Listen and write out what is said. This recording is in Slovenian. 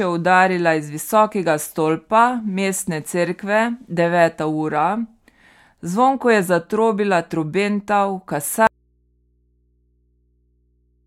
udarila iz visokega stolpa mestne cerkve deveta ura, zvonko je zatrobila trobenta v kasarni